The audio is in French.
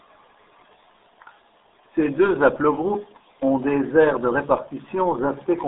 Ces deux haplogroupes ont des aires de répartitions assez